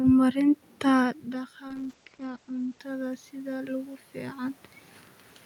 Horumarinta Dhaqanka Cuntada sida ugu fiican.